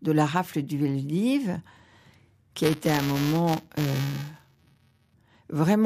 de la rafle du Veldiv, qui a été un moment euh, vraiment